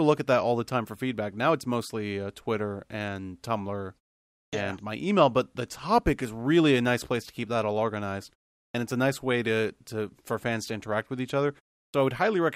look at that all the time for feedback. Now it's mostly uh, Twitter and Tumblr and my email. But the topic is really a nice place to keep that all organized, and it's a nice way to to for fans to interact with each other. So I would highly